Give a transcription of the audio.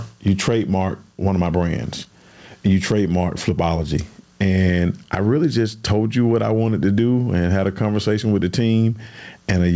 You trademark one of my brands. You trademark Flipology. And I really just told you what I wanted to do and had a conversation with the team. And a